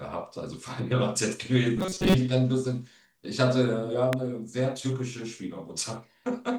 gehabt, also verheiratet gewesen. Deswegen ich bin ein bisschen, ich hatte äh, ja eine sehr türkische Schwiegermutter.